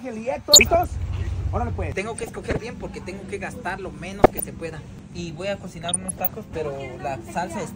Ángel y Héctor. ¿Listos? Pues. Tengo que escoger bien porque tengo que gastar lo menos que se pueda. Y voy a cocinar unos tacos, pero la salsa está